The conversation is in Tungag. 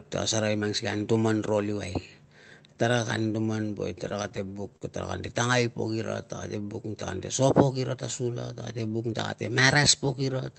ti ka serei mang sikei anutuman ro luai. Tara ka anutuman woe tara kate buk ni tara kate tangai pok nira, tara kate buk ni tara kate so pok nira ta sula, tara kate buk ni tara kate maras pok ira ta